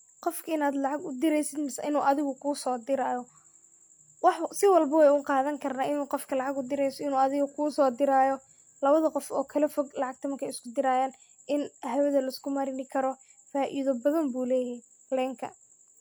Qoof ini lacag u dereysit, mise adiga inu kusodiraya si walbo wan u qaathan karnah, inu Qoofka lacagu u dereysoh mise Anu adega kusodirayo lawatha Qoof oo kalafoog lacagta marka isku deerayan in hawatha lisku marini karoh faitho bathan ayu leeyahay, leenka